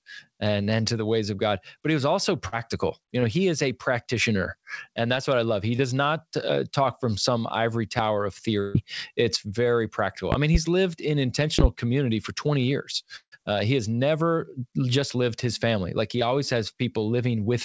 and and to the ways of God. But he was also practical. You know, he is a practitioner, and that's what I love. He does not uh, talk from some ivory tower of theory. It's very practical. I mean, he's lived in intentional community for 20 years. Uh, he has never just lived his family. Like he always always has people living with